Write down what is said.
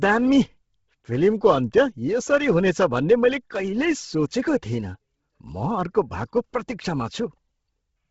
दामी! फिल्मको अन्त्य यसरी हुनेछ भन्ने मैले कहिल्यै सोचेको थिइनँ। म अर्को भागको प्रतिक्षामा छु।